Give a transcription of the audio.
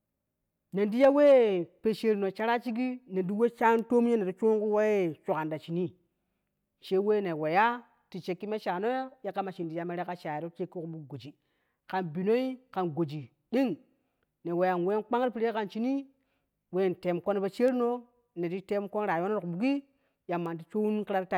nan ti ya wee fo sheno shara shige nan ti wee shato nan ti wee ku wee shaka no ta shine shen wee ne we ya ti shan ki me shano ye kama shin ti ya mere ka shayi ti shaki ku buk goji kan bwon kan goji din ne we ya wee kpang ti perera kan shene wee te mu ko no fo sheno ne ti tee temon ko rayu wano ti ku bukgi yamma ti she wee kira ti